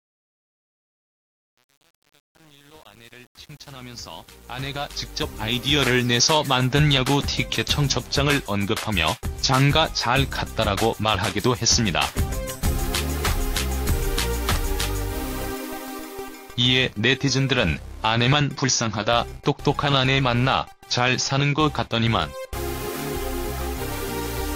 이 선행은 아내가 생각한 일로 아내를 칭찬하면서 아내가 직접 아이디어를 내서 만든 야구 티켓 청첩장을 언급하며 장가 잘 갔다라고 말하기도 했습니다. 이에 네티즌들은 아내만 불쌍하다 똑똑한 아내 만나 잘 사는 것 같더니만